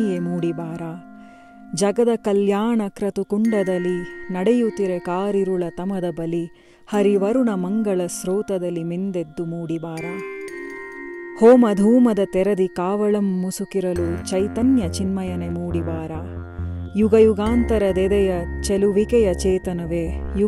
ಮೂಡಿಬಾರ ಜಗದ ಕಲ್ಯಾಣ ಕುಂಡದಲ್ಲಿ ನಡೆಯುತ್ತಿರೆ ಕಾರಿರುಳ ತಮದ ಬಲಿ ಹರಿವರುಣ ಮಂಗಳ ಸ್ರೋತದಲ್ಲಿ ಮಿಂದೆದ್ದು ಮೂಡಿಬಾರ ಹೋಮಧೂಮದ ತೆರದಿ ಕಾವಳಂ ಮುಸುಕಿರಲು ಚೈತನ್ಯ ಚಿನ್ಮಯನೆ ಮೂಡಿವಾರ ಯುಗ ಯುಗಾಂತರದೆದೆಯ ಚೆಲುವಿಕೆಯ ಚೇತನವೇ